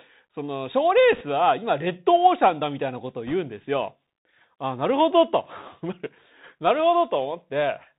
その賞ーレースは今レッドオーシャンだみたいなことを言うんですよ。あなるほどと なるほどと思って